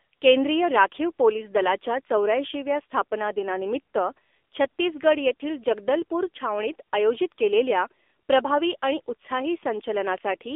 केंद्रीय राखीव पोलीस दलाच्या चौऱ्याऐंशीव्या स्थापना दिना निमित्त छत्तीसगड येथील जगदलपूर छावणीत आयोजित केलेल्या प्रभावी आणि उत्साही संचलनासाठी